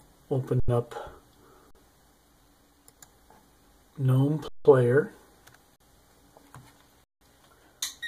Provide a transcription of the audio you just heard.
open up GNOME Player.